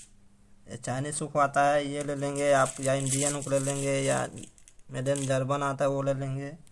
Chinese hook आता है ये ले लेंगे आप या इंडियन हुक ले लेंगे या मेड इन जर्बन आता है वो ले लेंगे